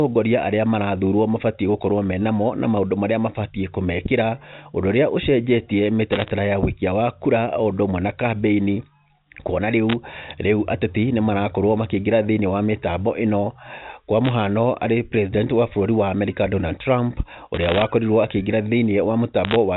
atongoria arĩa marathurwo mabatiĩ gũkorwo menamamo, na maũndũ marĩa mabatiĩ kũmekĩra, ũndũ ũrĩa ũcenjetie mĩtaratara ya wĩikia wa kura, o ũndũ ũmwe na kambĩini, kuona rĩu, rĩu ateti nĩ marakorwo makĩingĩra thĩiniĩ wa mĩtambo ĩno, kwa mũhano, arĩ president wa bũrũri wa Ameria Donald Trump, ũrĩa wakorirwo akĩingĩra thĩiniĩ wa mũtambo wa